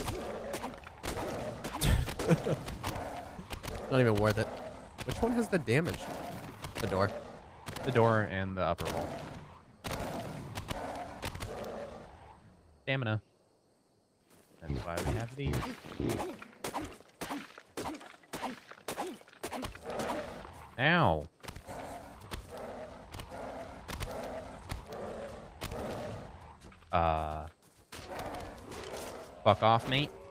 not even worth it. Which one has the damage? The door. The door and the upper wall. Stamina. That's why we have these. Ow. Uh. Fuck off, mate.